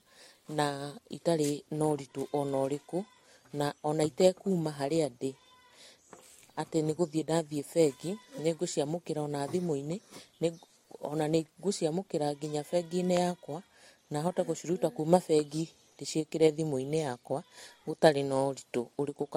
na itarĩ na ũritũ ona ũrĩkũ na ona itekuma harĩa ndĩ, atĩ nĩ gũthiĩ ndathiĩ bengi. Nĩ ngũciamũkĩra ona thimũ-inĩ , ona nĩ ngũciamũkĩra nginya bengi-inĩ yakwa na hote gũciruta kuma bengi ndĩciĩkire thimũ-inĩ yakwa gũtarĩ na ũritũ ũrĩkũ